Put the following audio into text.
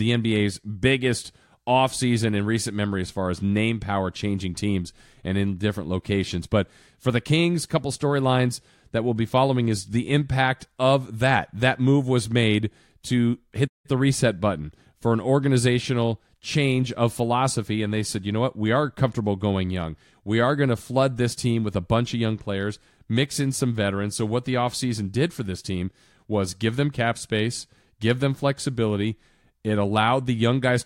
the NBA's biggest offseason in recent memory as far as name power changing teams and in different locations. But for the Kings, couple storylines that we'll be following is the impact of that. That move was made to hit the reset button for an organizational change of philosophy and they said, "You know what? We are comfortable going young. We are going to flood this team with a bunch of young players, mix in some veterans." So what the offseason did for this team was give them cap space, give them flexibility, it allowed the young guys